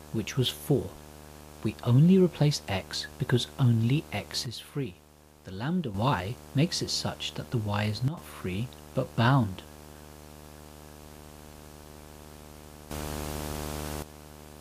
which was 4. We only replace x because only x is free. The lambda y makes it such that the y is not free but bound.